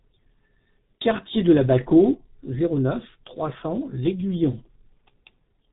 Quartier de la Baquo, zéro neuf, trois cents L'Aiguillon